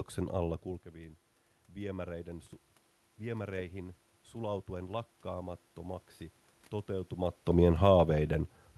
laitoksen alla kulkeviin viemäreiden su- viemäreihin sulautuen lakkaamattomaksi toteutumattomien haaveiden,